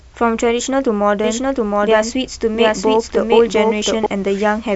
from traditional to modern there are sweets to make both the old generation and the young